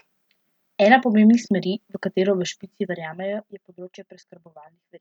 Ena pomembnih smeri, v katero v Špici verjamejo, je področje preskrbovalnih